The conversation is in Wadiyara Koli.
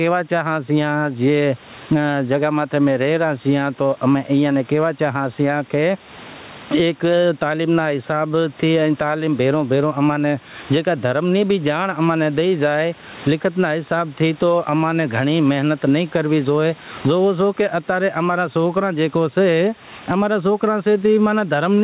رو شونق کراں، کرکیٹ مین رانت سئے ہر ملک میں مین رانت سے